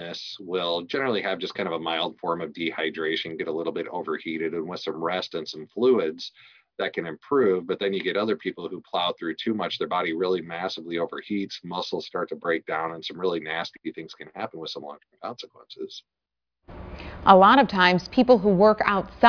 illness will generally have just kind of a mild form of dehydration, get a little bit overheated and with some rest and some fluids, that can improve. But then you get other people who plow through too much. Their body really massively overheats, muscles start to break down, and some really nasty things can happen with some long term consequences. A lot of times, people who work outside